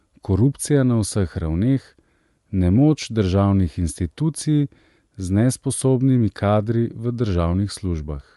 korupcija na vseh ravneh, nemoč državnih institucij z nesposobnimi kadri v državnih službah.